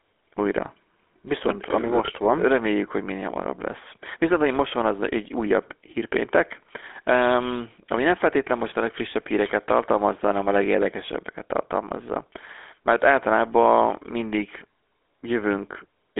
újra. Viszont hát, ami most van. Reméljük, hogy minél hamarabb lesz. Viszont ami most van, az egy újabb hírpéntek, um, ami nem feltétlen most a legfrissebb híreket tartalmazza, hanem a legérdekesebbeket tartalmazza. Mert általában mindig jövünk